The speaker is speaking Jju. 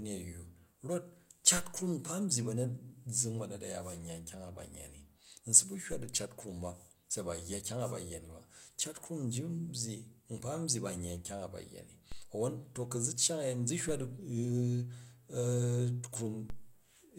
a̱neywu, rot cat krum nkpa n byyi ba̱nyet zzing baiyet uya ba n yya kyang a ba yya ni. Nsi bu hywa di cut krum ba se baa n yya kyang a ba yya ni ba. Cat krum nji u byyi, nkpa n byyi ba n yya nkyang a ba u yya ni awwon, to ku zi cyang uyemi zi hywa du krum u